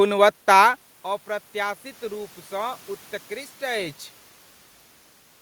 गुणवत्ता अप्रत्याशित रूपसँ उत्कृष्ट अछि।